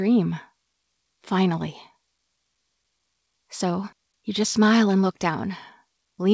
dream. Finally. So, you just smile and look down, leaning